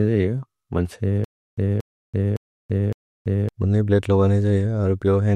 जैअ मन्से मन्ने प्लते लो बनने जैअ अरो पियो